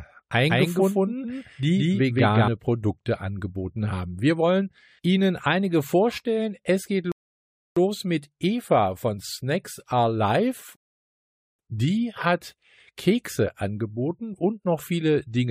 eingefunden, die vegane Produkte angeboten haben. Wir wollen Ihnen einige vorstellen. Es geht los mit Eva von Snacks Are Life. Die hat Kekse angeboten und noch viele Dinge